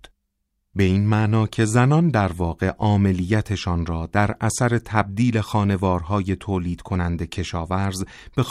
به این معنا که زنان در واقع عملیتشان را در اثر تبدیل خانوارهای تولید کننده کشاورز به